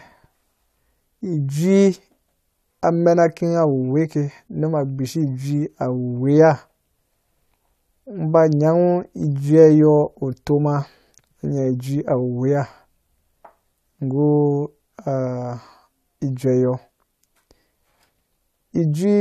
ijui amenaki ngha wuweke numa gbishi ijui awuweya ba nyanghu ijue yɔɔ